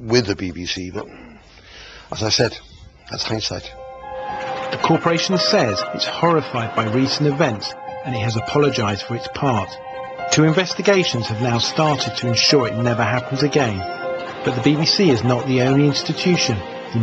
with the BBC, but as I said, that's hindsight. The corporation says it's horrified by recent events and it has apologised for its part. Two investigations have now started to ensure it never happens again, but the BBC is not the only institution who